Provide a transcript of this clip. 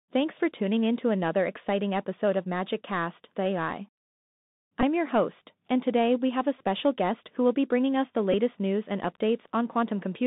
Thanks for tuning in to another exciting episode of Magic Cast, the AI. I'm your host, and today we have a special guest who will be bringing us the latest news and updates on quantum